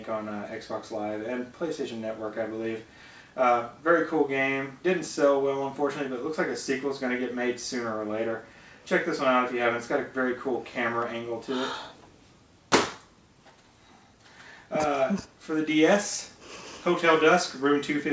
on uh, Xbox Live and PlayStation Network, I believe. Uh, very cool game. Didn't sell well, unfortunately, but it looks like a sequel is going to get made sooner or later. Check this one out if you haven't. It's got a very cool camera angle to it. Uh, for the DS, Hotel Dusk, Room